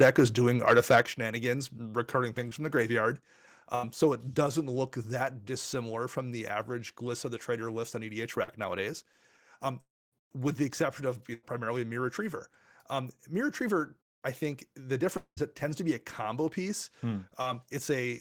deck is doing artifact shenanigans, recurring things from the graveyard. Um, so it doesn't look that dissimilar from the average Glissa the Traitor list on EDHREC nowadays. Um, with the exception of, you know, primarily Myr Retriever. Um, Myr Retriever I think the difference is it tends to be a combo piece. Hmm. Um, it's a